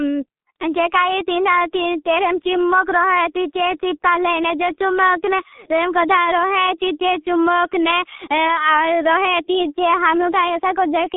लाग रोहे। ती चे चिप का लेने जे चुम्मक ने तेरहें कदा रोहे चे। चुम्मक ने रोहे ती जे हम काये